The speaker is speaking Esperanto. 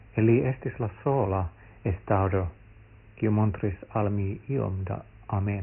Li estis la sola estaĵo, kiu montris al mi iom da amemo.